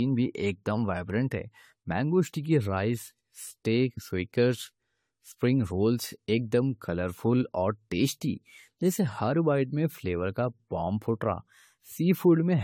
سین بھی ایک دم ویبرنٹ ہے مینگو اسٹِکی رائس، اسٹِکس، اسکیورز، اسپرنگ رولز ایک دم کلرفُل اور ٹیسٹی جیسے ہر بائٹ میں فلیور کا بُوم پھوٹ رہا سی فوڈ میں